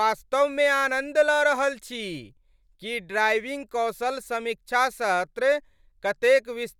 वास्तवमे आनन्द लऽ रहल छी कि ड्राइविंग कौशल समीक्षा सत्र कतेक